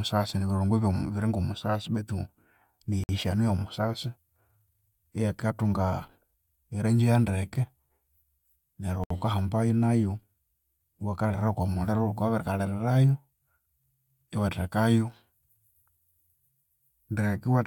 nibyomusasi nibirungu byomu biringomusasi betu niyishanu yo musasi eyikathunga erangyi ya ndeke. Neryu wukambayo nayu, iwakalhira yokwamulhiro wukabya wabikalhira yo kwamulhiro, wukabya wabiri kalhirirayu, iwathekayu ndeke